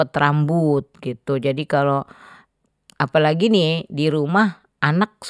rambut gitu jadi kalau apalagi nih di rumah anak